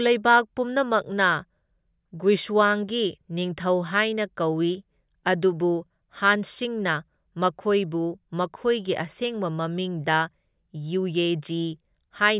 ꯂꯩꯕꯥꯛ ꯄꯨꯝꯅꯃꯛꯅ ꯒꯨꯏꯁꯋꯥꯡꯒꯤ ꯅꯤꯡꯊꯧ ꯍꯥꯢꯅ ꯀꯧꯏ, ꯑꯗꯨꯕꯨ ꯍꯥꯟꯁꯤꯡꯅ ꯃꯈꯣꯢꯕꯨ ꯃꯈꯣꯏꯒꯤ ꯑꯁꯦꯡꯕ ꯃꯃꯤꯡ, ꯗꯥ ꯌꯨꯌꯦꯓꯤ ꯍꯥꯢꯅ